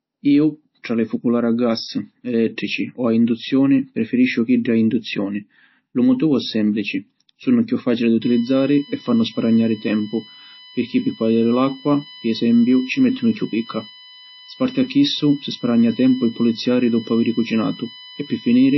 Iu tra li fuculara a gas, elettrici o a induzioni preferisciu chiddi a induzioni. Lu motivu è semplici: sunnu chiù facili di utilizzari e fannu sparagnari tempu pirchì pi quadiari l’acqua, pi esempiu, ci mettinu chiù picca. Sparti a chissu, si sparagna tempu pi puliziari doppu aviri cucinatu, e pi finiri